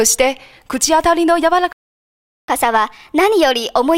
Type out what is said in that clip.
して口当たりの柔らかさは何より思い